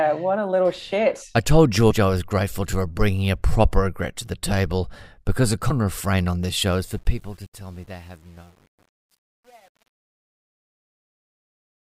what a little shit. I told George I was grateful to her bringing a proper regret to the table because a common refrain on this show is for people to tell me they have no regrets. Yeah, maybe people feel that way about emotional